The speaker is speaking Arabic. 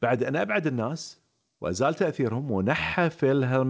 بعد أن أبعد الناس وأزال تأثيرهم ونحى فيلهلم